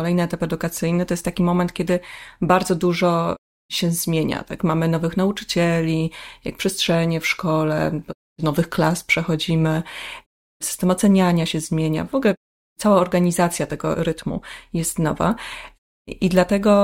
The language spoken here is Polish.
kolejny etap edukacyjny to jest taki moment, kiedy bardzo dużo się zmienia. Tak, mamy nowych nauczycieli, jak przestrzenie w szkole, nowych klas przechodzimy, system oceniania się zmienia. W ogóle cała organizacja tego rytmu jest nowa. I dlatego